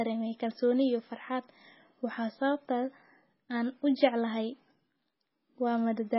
dareemay galsooni iyo farxaad. Waxaa sababta aan u jeclahay. Waa mada